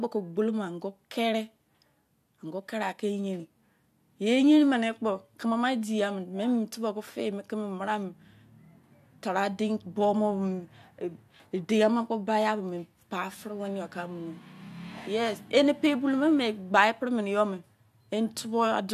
kpo ko gbolomo angor kere. angor kere ake eyerin ye eyeim mene kpo, keme ma ediyd mo me tubor ke fe mi keme nu bra me, tara dein bomor bor mimi deinyan ma kpo bai ya bo mimi pa fore weni yoka mumene yes, ene pei buloume gba eferemone yor me, eni tubor adudu